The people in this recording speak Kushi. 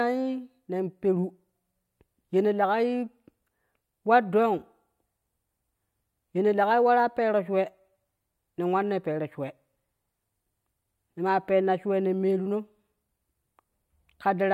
nen peru yene legai wad dong ye ne lega waraa pere shuwe, nen wannei pere shuwe, nema penna shuwei nen meeruno ka darang